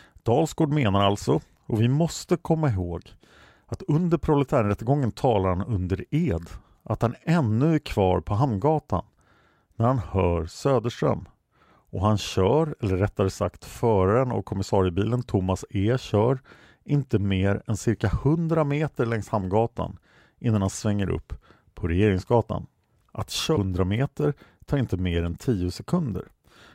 Dalsgård menar alltså, och vi måste komma ihåg, att under proletärrättegången talar han under ed att han ännu är kvar på Hamngatan när han hör Söderström och han kör, eller rättare sagt föraren av kommissariebilen Thomas E kör inte mer än cirka 100 meter längs Hamngatan innan han svänger upp på Regeringsgatan. Att köra 100 meter tar inte mer än 10 sekunder.